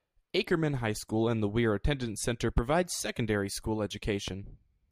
Ackerman High School and the Weir Attendance Center provide secondary school education.